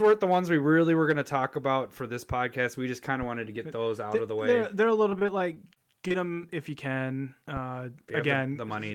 weren't the ones we really were going to talk about for this podcast. We just kind of wanted to get those out they, of the way. They're, they're a little bit like get them if you can. Uh, if you again, the, the, money